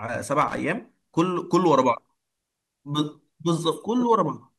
سبع ايام كل كله ورا بعض ب- بالظبط كله ورا بعض